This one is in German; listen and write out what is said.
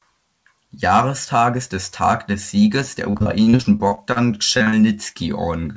Jahrestages des Tag des Sieges der ukrainische Bogdan-Chmelnizki-Orden